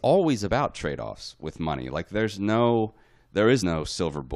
always about trade-offs with money. Like there's no there is no silver